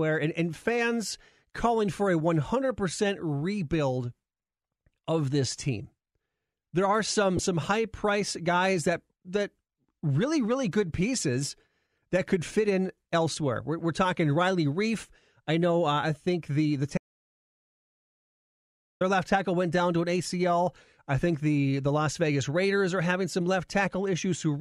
and, and fans calling for a 100% rebuild of this team. There are some some high price guys that that really really good pieces that could fit in elsewhere. We're, we're talking Riley Reiff I know. Uh, I think the the Tennessee their left tackle went down to an ACL. I think the the Las Vegas Raiders are having some left tackle issues.